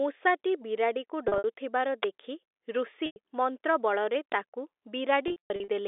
ମୂଷାଟି ବିରାଡ଼ିକୁ ଡରୁଥିବାର ଦେଖି, ଋଷି ମନ୍ତ୍ରବଳରେ ତାକୁ ବିରାଡ଼ି କରିଦେଲେ ।